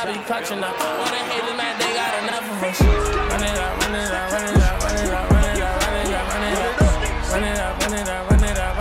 be clutching up. All the haters mad, they got enough of us. run it up, run it up, run it up, run it up, run it up, run it up, run it up, run it up.